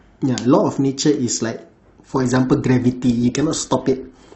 ya law of nature is like for example gravity you cannot stop it